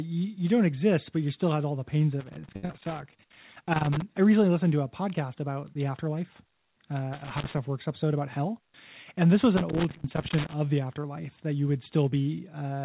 you, you, don't exist, but you still had all the pains of it. It's gonna suck." Um, I recently listened to a podcast about the afterlife, uh, a How Stuff Works episode about hell, and this was an old conception of the afterlife that you would still be uh,